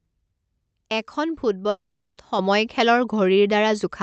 এখন ফুটবল সময় খেলৰ ঘড়ীৰ দ্বাৰা জোখা হয়।